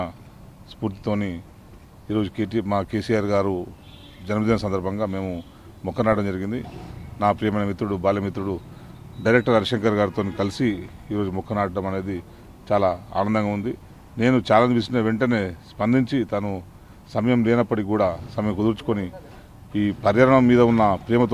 స్ఫూర్తితోని ఈరోజు కేటీ మా కేసీఆర్ గారు జన్మదిన సందర్భంగా మేము మొక్కనాడడం జరిగింది నా ప్రియమైన మిత్రుడు బాల్యమిత్రుడు డైరెక్టర్ హరిశంకర్ గారితో కలిసి ఈరోజు మొక్క నాటడం అనేది చాలా ఆనందంగా ఉంది నేను ఛాలెంజ్ ఇచ్చిన వెంటనే స్పందించి తను సమయం లేనప్పటికీ కూడా సమయం కుదుర్చుకొని ఈ పర్యావరణం మీద ఉన్న ప్రేమతోని